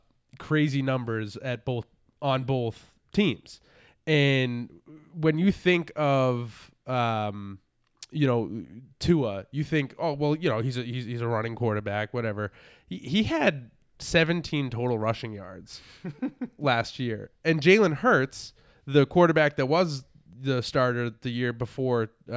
crazy numbers at both on both teams. And when you think of um, you know Tua, you think, oh well, you know he's a he's, he's a running quarterback, whatever. He, he had 17 total rushing yards last year, and Jalen Hurts, the quarterback that was the starter the year before,